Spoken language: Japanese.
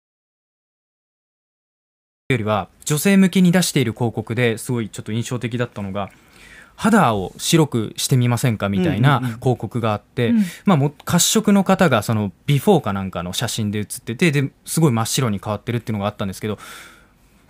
いうよりは女性向けに出している広告ですごいちょっと印象的だったのが肌を白くしてみませんかみたいな広告があって、うんうんうん、まあ、も褐色の方がそのビフォーかなんかの写真で写っててですごい真っ白に変わってるっていうのがあったんですけど